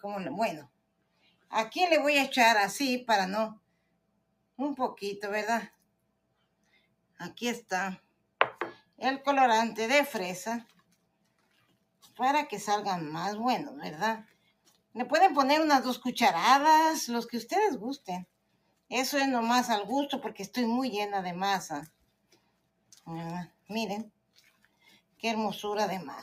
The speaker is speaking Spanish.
cómo... Le... Bueno, aquí le voy a echar así para no... Un poquito, ¿verdad? Aquí está el colorante de fresa para que salgan más buenos, ¿verdad? Le pueden poner unas dos cucharadas, los que ustedes gusten. Eso es nomás al gusto porque estoy muy llena de masa. Ah, miren, qué hermosura de masa,